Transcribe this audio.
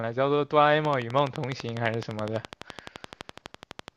了，叫做《哆啦 A 梦与梦同行》还是什么的，